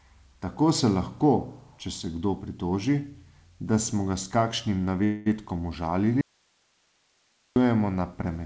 Tako se lahko, če se kdo pritoži, da smo ga s kakšnim navedkom užalili, sklicujemo na